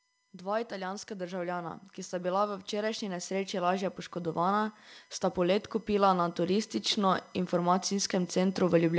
Dva italijanska državljana, ki sta bila v včerajšnji nesreči lažje poškodovana, sta polet kupila na Turistično informacijskem centru v Ljubljani.